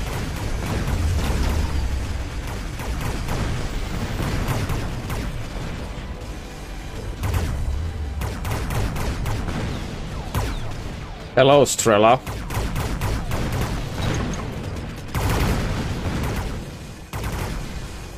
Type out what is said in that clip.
Hello, Strela.